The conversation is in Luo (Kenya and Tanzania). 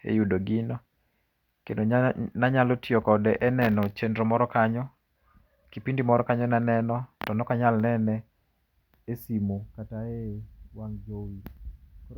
e yudo gino, kendo ne anyalo tiyo kode e neno chenro moro kanyo. Kipindin[5cs] moro kanyo ne aneno, to ne ok anyal nene e simu kata e wang' jowi. Koro